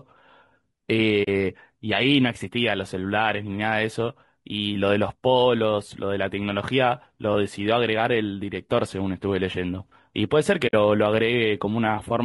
eh, y ahí no existían los celulares ni nada de eso. Y lo de los polos, lo de la tecnología, lo decidió agregar el director, según estuve leyendo. Y puede ser que lo, lo agregue como una forma